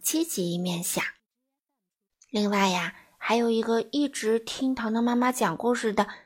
积极一面想。另外呀。还有一个一直听糖糖妈妈讲故事的